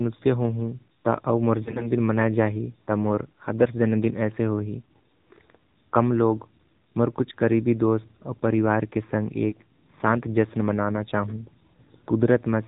मनुष्य हाेहू त आऊ मोर जन्मदिन बनैल जाहि। त मोर आदर्श जन्मदिन ऐसे होही कम लोग करीबी दोस्त आऊ। परिवार के संग एक शांत जस्न बनाना चाहु कुदरत म